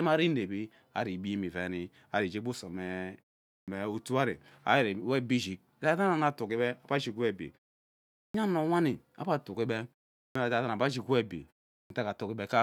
mari inevi ari gbi mme iveni ari gee uso mme utuuari ari wo ebi ishig edadano atigi ebe, ebe ashig wo ebi enya ano wani ebe atigi be edaiden ebe ashig wo ebi ntak atugi ebe ke